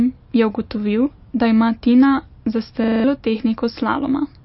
je ugotovil, da ima Tina zastarelo tehniko slaloma.